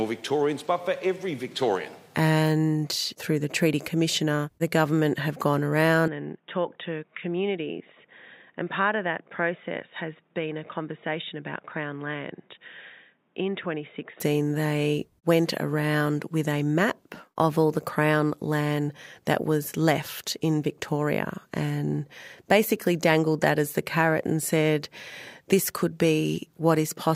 Victorians, but for every Victorian. And through the Treaty Commissioner, the government have gone around and talked to communities. And part of that process has been a conversation about Crown land. In 2016, they went around with a map of all the Crown land that was left in Victoria and basically dangled that as the carrot and said, this could be what is